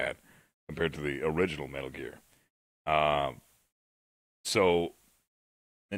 compared to the original Metal Gear. Um, so